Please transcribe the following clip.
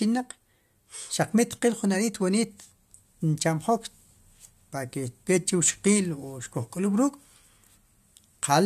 chinaq xaq mitqiil jun aliit, xtin cha'b'jook, pake xpechuwqiil, xkuj k'lub'ruuk' qaal